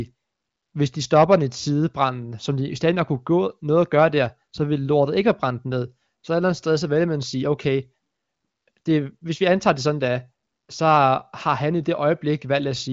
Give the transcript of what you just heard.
hvis de stopper den i sidebranden, som de i stedet nok kunne gå noget at gøre der, så ville lortet ikke have brændt ned. Så et eller andet sted, så vælger man at sige, okay, det, hvis vi antager det sådan, der så har han i det øjeblik valgt at